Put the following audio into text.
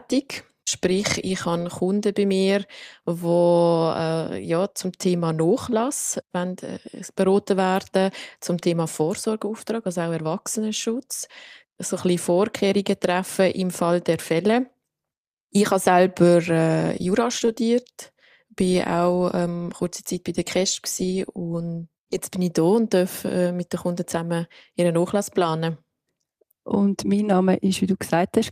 tätig. Sprich, ich habe Kunden bei mir, die äh, ja, zum Thema Nachlass wollen, äh, beraten werden, zum Thema Vorsorgeauftrag, also auch Erwachsenenschutz, so ein bisschen Vorkehrungen treffen im Fall der Fälle. Ich habe selber äh, Jura studiert, war auch ähm, kurze Zeit bei der Cash und jetzt bin ich hier und darf äh, mit den Kunden zusammen ihren Nachlass planen. Und mein Name ist, wie du gesagt hast,